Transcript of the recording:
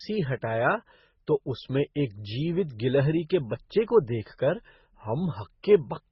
सी हटाया, तो उसमें एक जीवित गिलहरी के बच्चे को देखकर हम हक्के बक्के